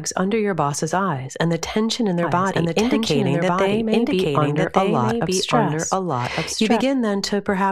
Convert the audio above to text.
under your boss's eyes and the tension in their body, indicating that they may be under a lot of stress. You begin then to perhaps